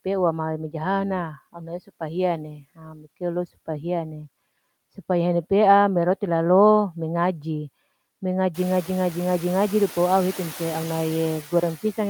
aipeuw ama meja hahana, ane supihiane, supahiya amekeo supahiyane pea meroti lalo mengaji, mengaji, ngaji ngaji ngaji ngaji depo au hete mese au nae goreng pisang